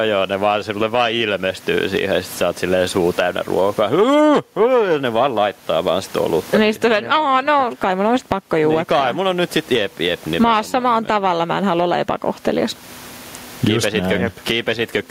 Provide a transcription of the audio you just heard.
joo, ne vaan, sinulle vaan ilmestyy siihen, ja sit sä oot silleen suu täynnä ruokaa. ne vaan laittaa vaan sit olutta. Niin sit tulee, aah, no, kai mulla on sit pakko juua. Niin, kai mulla on nyt sit jep, jep. Niin Maassa maan tavalla, mä en halua olla epäkohtelias. Kiipesitkö, kiipesitkö